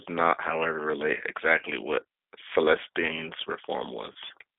not however, relate exactly what Cleisthenes' reform was.